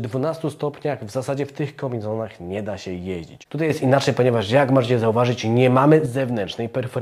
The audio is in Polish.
12 stopniach w zasadzie w tych kombinezonach nie da się jeździć. Tutaj jest inaczej, ponieważ jak możecie zauważyć, nie mamy zewnętrznej perforacji,